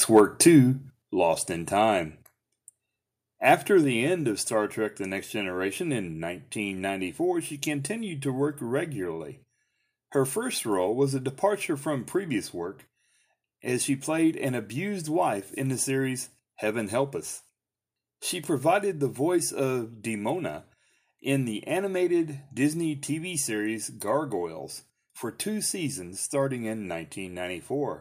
Waxwork 2 Lost in Time. After the end of Star Trek The Next Generation in 1994, she continued to work regularly. Her first role was a departure from previous work, as she played an abused wife in the series Heaven Help Us. She provided the voice of Demona in the animated Disney TV series Gargoyles for two seasons starting in 1994.